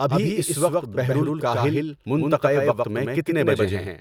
ابھی اس وقت بحر الکاہل منطقۂ وقت میں کتنے بجے ہیں؟